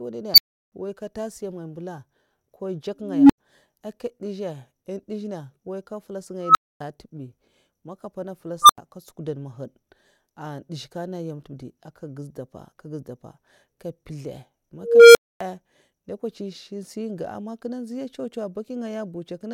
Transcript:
nku ndèzhè masa sna gagtdè mèbèkla agay man ngada mbèl ndzuwa ba nkpèsl pèsl pèsla nkè tsidak pa nku mpèza sungaya man mana sak pèt